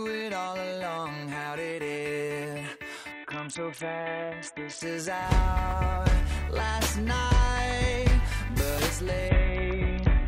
it all along. How did it come so fast? This is our